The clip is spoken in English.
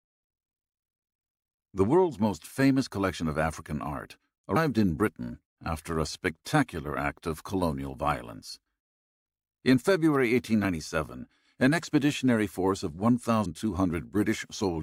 The world's most famous collection of African art arrived in Britain after a spectacular act of colonial violence. In February 1897, an expeditionary force of 1,200 British